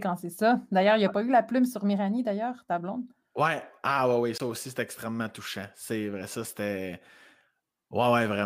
quand c'est ça. D'ailleurs, il n'y a pas eu la plume sur Mirani, d'ailleurs, ta blonde. Ouais, ah ouais, ouais, ça aussi, c'est extrêmement touchant. C'est vrai, ça, c'était. Ouais, ouais,